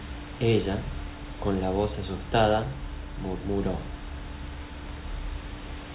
ella, con la voz asustada , murmuró: